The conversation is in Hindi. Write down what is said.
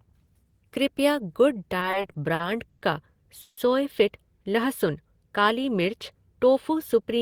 कृपया गुडडाएट ब्रांड का सोयफ़िट लहसुन, काली मिर्च, टोफू सुप्रीम